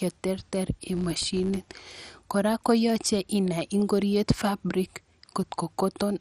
cheterter en moshinit kora koyache inai ngoriet fabric ngot ko koton